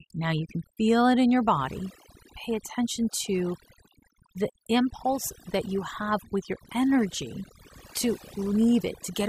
now you can feel it in your body. Pay attention to the impulse that you have with your energy to leave it, to get